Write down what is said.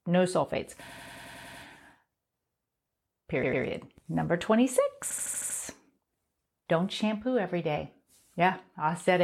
no sulfates. Period. Number 26, don't shampoo every day. Yeah, I said